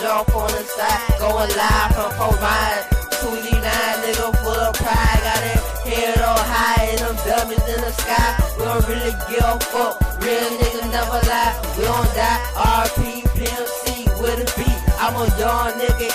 jump on the side, going live from four rides. 2 9 nigga full of pride. Got it head on high and them dummies in the sky. We don't really give a fuck. Real niggas never lie. We don't die. RP, Pimp with a beat. I'm a young nigga